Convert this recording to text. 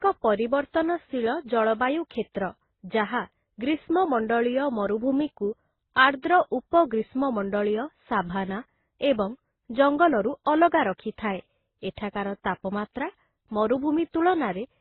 ପରିବର୍ତ୍ତନଶୀଳ ଜଳବାୟୁ କ୍ଷେତ୍ର ଯାହା ଗ୍ରୀଷ୍ମମଣ୍ଡଳୀୟ ମରୁଭୂମିକୁ ଆର୍ଦ୍ର ଉପ ଗ୍ରୀଷ୍ମମଣ୍ଡଳୀୟ ସାଭାନା ଏବଂ ଜଙ୍ଗଲରୁ ଅଲଗା ରଖିଥାଏ, ଏଠାକାର ତାପମାତ୍ରା ମରୁଭୂମି ତୁଳନାରେ